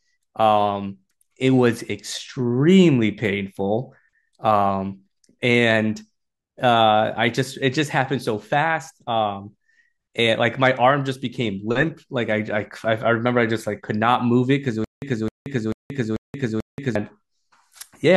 Um, it was extremely painful, um, and uh, I just it just happened so fast. Um, and like my arm just became limp. Like I I I I remember I just like could not move it because it was And